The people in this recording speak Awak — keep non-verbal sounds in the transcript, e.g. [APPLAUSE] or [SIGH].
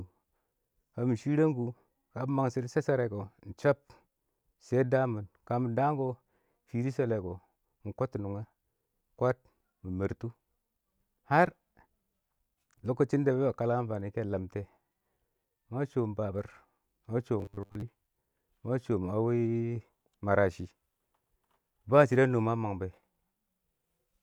kamɪ shɪrɛm kʊ, kabɪ mang shɪdɔ shasharɛ kɔ ɪng chab, shɛ daam mɪn, ka fɪ dɪ shɛlɛ kɔ, mɪ kɔd tɔ nʊngɛ kwaad mɪ mɛr tʊ har lokacin [UNINTELLIGIBLE] wɪ bɛ ba kal wɪ Amfakɛ lamtɛ. ma shɔm babɪr, ma shɔm a wɪ kwalkwallɪ, ma shɔm a wɪ marashɪ, ba shɪdɔ a no ma mang bɛ,